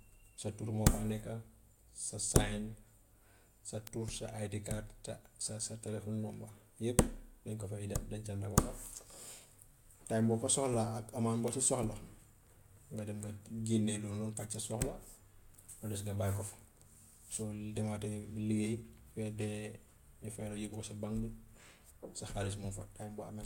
sa tur moo faa nekka, sa sign, sa tur sa id card, sa sa sa téléphone number yëpp dañ ko fay def dencal la, walla time boo ko soxlaa ak amount boo ci soxla nga dem nga génnee loolu noonu faj sa soxla lu des nga bàyyi ko fa, soo demaatee liggéey weer deeyee ñu fay la yóbbu ko sa banque sa xaalis mu ngi fa time boo amee